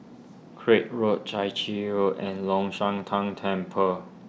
Craig Road Chai Chee Road and Long Shan Tang Temple